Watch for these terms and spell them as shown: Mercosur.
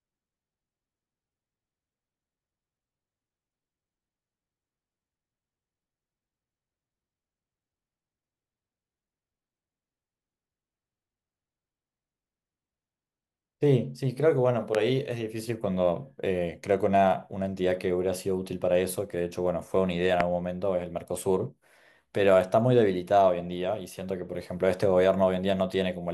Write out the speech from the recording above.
Sí, sí, creo que bueno, por ahí es difícil cuando eh, creo que una, una entidad que hubiera sido útil para eso, que de hecho, bueno, fue una idea en algún momento, es el Mercosur, pero está muy debilitada hoy en día y siento que, por ejemplo, este gobierno hoy en día no tiene como